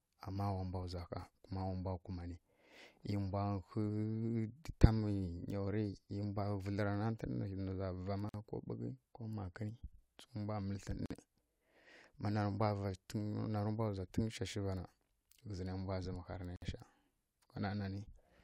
ama wa mbwa ndzwa ƙha kuma wa mbwa kumanǝ, ˈyi mbwa nhǝi tamǝ nyaw rǝ ˈyi mbwa na ntǝn nǝ za va mma ko ɓughǝ ko makǝnǝ tsǝw mbwa mǝlǝ thlǝn nǝ ma narǝ mbwa mbwa ndzwantǝghǝ shashi mma na ghǝzǝ narǝ mbwa zǝmǝ harǝ naisha, wana nanǝ.